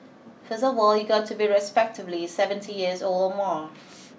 first of all you've got to be respectably seventy years old or more